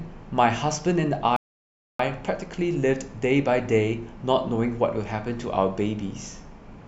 my husband and I practically lived day by day not knowing what will happen to our babies